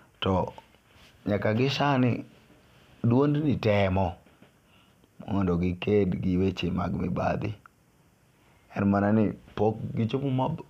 to nyaka gi sani duondni temo mondo giked gi weche mag mibathi en mana ni pok gichopo